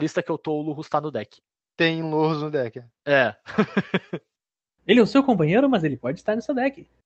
lista que eu tô, o Lurrus tá no deck. Tem Lurrus no deck. É. é. ele é o seu companheiro, mas ele pode estar no seu deck.